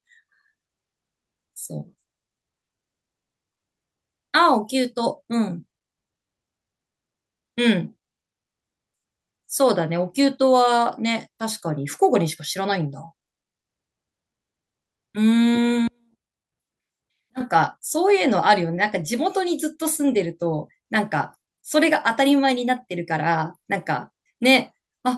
そう。あ、お灸と、うん、うん。そうだね。お灸とはね、確かに福岡にしか知らないんだ。うーん。なんか、そういうのあるよね。なんか、地元にずっと住んでると、なんか、それが当たり前になってるから、なんか、ね、あ、